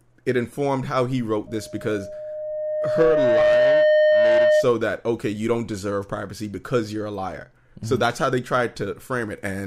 it informed how he wrote this because her lying made it so that okay, you don't deserve privacy because you're a liar. Mm-hmm. So that's how they tried to frame it. And